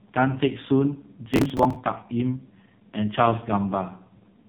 Tan Teck Soon James Wong Tuck Yim and Charles Gamba